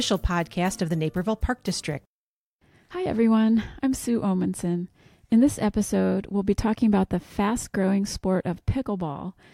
podcast of the Naperville Park District. Hi, everyone. I'm Sue Omundson. In this episode, we'll be talking about the fast growing sport of pickleball